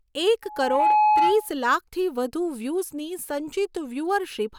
એક કરોડ ત્રીસ લાખથી વધુ વ્યૂઝની સંચિત વ્યૂઅરશિપ